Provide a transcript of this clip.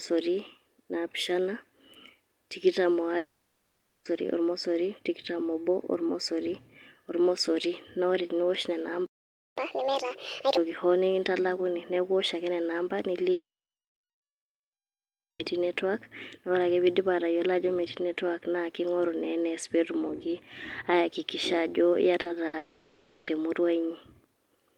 ormosori napishana tikitam aare ormosori ormosori tikitam obo ormosori ormosori. Na ore teniwosh nena amba, nemeeta aitoki ho nikintalakuni. Neeku iwosh ake nena amba, niliki metii netwak. Ore ake piidip atayiolo ajo metii netwak, naa king'oru naa enees petumoki aakikisha ajo, iatata temurua inyi.